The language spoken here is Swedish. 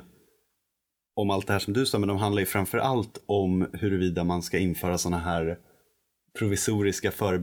om allt det här som du sa, men de handlar ju framför allt om huruvida man ska införa sådana här provisoriska förebyggande